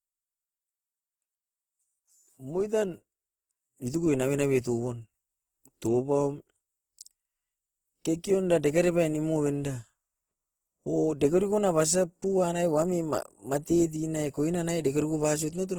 omoit tan iitukui nave nave tugun. Toko paum kekenda dekere pai nimua ven da, o dekerikona basap pu anai wamim maa titine kuaina nai dekeriku pasoit nai atoro,